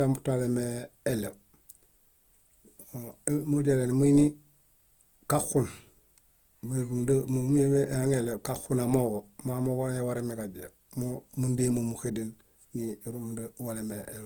arefiamutoalemeeɭew. Mo mudialenumuini kaxun, mérumunda momuemehaŋeɭew kaxunamooġo, moamooġo awaremiġaźia, móo múndema múxeden nírumunda walemeeluŋa.